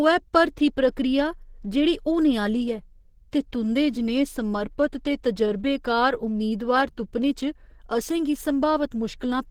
ओह् ऐ भरथी प्रक्रिया जेह्ड़ी होने आह्‌ली ऐ, ते तुं'दे जनेहे समर्पत ते तजरबेकार उम्मीदवार तुप्पने च असें गी संभावत मुश्कलां